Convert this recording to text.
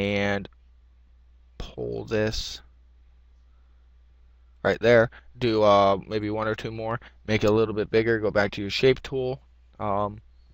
And pull this right there. Do uh, maybe one or two more. Make it a little bit bigger. Go back to your shape tool. Um,